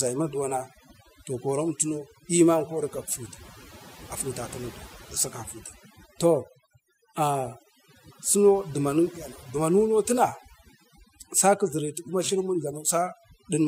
maduwana na to koro emtino ema kori kak hutu afutata maduwa. da sakatu to a sino dumanu, dumanu kenan dumanu nautina sa kiziretume kuma jlurumin jlamu sa ɗiman